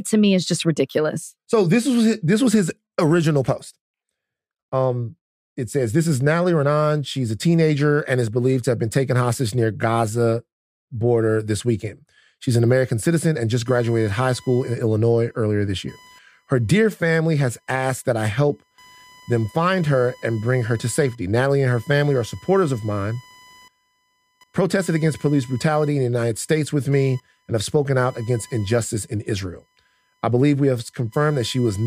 to me is just ridiculous. So this was his, this was his original post. Um, it says, This is Natalie Raanan. She's a teenager and is believed to have been taken hostage near Gaza border this weekend. She's an American citizen and just graduated high school in Illinois earlier this year. Her dear family has asked that I help them find her and bring her to safety. Natalie and her family are supporters of mine, protested against police brutality in the United States with me, and have spoken out against injustice in Israel. I believe we have confirmed that she was